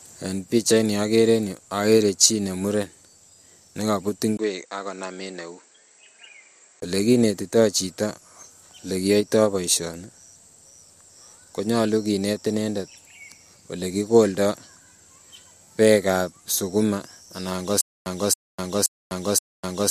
En pichait ni okere en yuu okere chii nemuren nekobut ngwek akonam en eut olekinetitoo chito elekiyoitoo boisioni ko nyolu kinet inendet elekikoldoo beek ab sukuma anan ko akoi